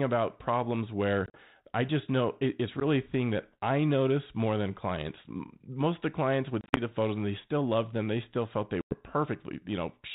about problems where I just know it's really a thing that I notice more than clients. Most of the clients would see the photos and they still loved them. They still felt they perfectly, you know,